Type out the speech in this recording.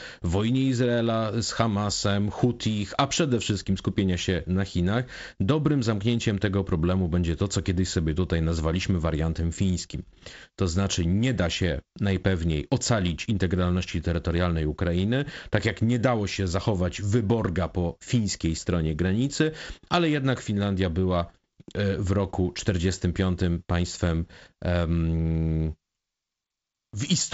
wojnie Izraela z Hamasem, Hutich, a przede wszystkim skupienia się na Chinach, dobrym zamknięciem tego problemu będzie to, co kiedyś sobie tutaj nazwaliśmy wariantem fińskim. To znaczy nie da się najpewniej ocalić integralności terytorialnej Ukrainy, tak jak nie dało się zachować wyborga po fińskiej stronie granicy, ale jednak Finlandia była E, w roku 45 państwem um, w